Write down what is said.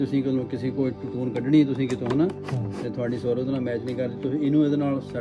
ਤੁਸੀਂ ਕੋਲੋਂ ਕਿਸੇ ਕੋਈ ਟੂਨ ਕੱਢਣੀ ਤੁਸੀਂ ਕਿਤੋਂ ਹਨਾ ਤੇ ਤੁਹਾਡੀ ਸੁਰ ਉਹਦੇ ਨਾਲ ਮੈਚ ਨਹੀਂ ਕਰਦੀ ਤੁਸੀਂ ਇਹਨੂੰ ਇਹਦੇ ਨਾਲ ਸੈੱਟ